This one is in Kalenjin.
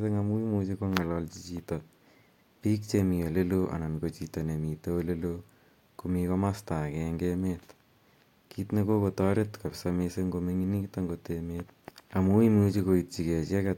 missing' amu imuchi kong'alalchi chito piik che mitei ole loo komi komasta age eng' emet, kiit ne kokotaret kapsa missing' komining'it agot emet amu imuchi koitchigei chi age